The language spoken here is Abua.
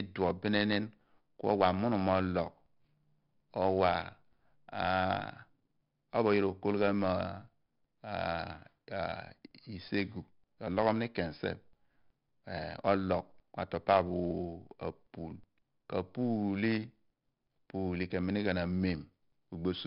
iduom bin ka owa mu num oleom ku owa ko bo yoor r'okol ghan mi isegu κu ologh ku otol pa pho apul keminighan amem ku